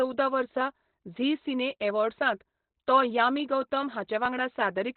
चवदा वर्सा झी सिने यॅवॉर्ड्सांत तो यामी गौतम हांचे वांगडा सादरीकरण